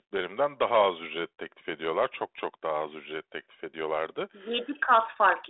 rakiplerimden daha az ücret teklif ediyorlar. Çok çok daha az ücret teklif ediyorlardı. 7 kat fark,